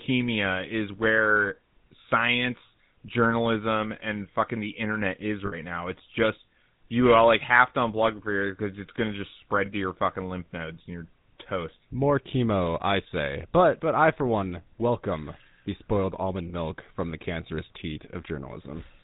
leukemia is where science, journalism, and fucking the internet is right now. It's just you are like half done unplug for your because it's gonna just spread to your fucking lymph nodes and you're toast. More chemo, I say. But but I for one welcome the spoiled almond milk from the cancerous teat of journalism.